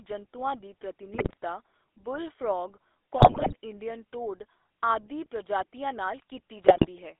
ਜੰਤੂਆਂ ਦੀ ਪ੍ਰਤਿਨਿਧਤਾ, bull frog, common Indian toad ਆਦਿ ਪ੍ਰਜਾਤੀਆਂ ਨਾਲ ਕੀਤੀ ਜਾਂਦੀ ਹੈ।